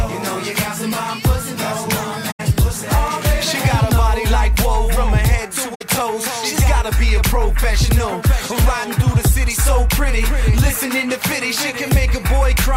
You know you got some bomb pussy though. Oh, baby, she got a body like whoa from her head to her toes. She's gotta be a professional. Riding through the city so pretty. Listening to fitty, she can make a boy cry.